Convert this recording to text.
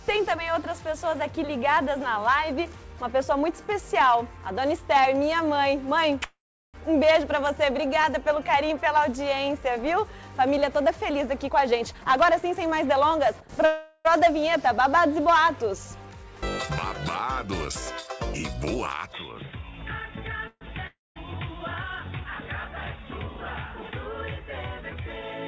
Tem também outras pessoas aqui ligadas na live uma pessoa muito especial, a Dona Esther, minha mãe. Mãe, um beijo para você, obrigada pelo carinho, pela audiência, viu? Família toda feliz aqui com a gente. Agora sim, sem mais delongas, roda a vinheta, babados e boatos. Babados e boatos. A casa é sua, a casa é sua, o